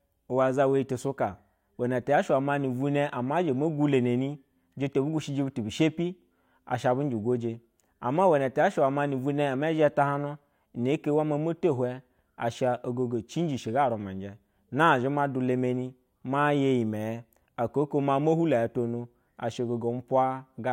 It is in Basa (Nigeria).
uzama usa yitu sukane te yashe we nivane mazha ame guleni tira eb geneji butu bi shepi, asha bu vije goje ama uwene ti yahse uwema ni vuine ama zhe tahan nu ina ke wa ma moto huse asha ogogo egcishi ga urumenje, na zhi ma dula meni maye yimeye aka ko ma hulo ya tono asha ogogo umpua